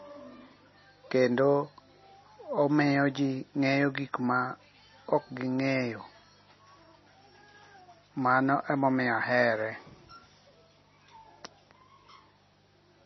kendo omiyoji ng'eyo gik ma ok ging'eyo. Mano emomiyo ahere.